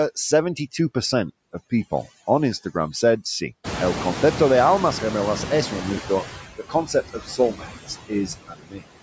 72% of people on Instagram said, see. El concepto de almas gemelas es un mito. The concept of soulmates is a myth.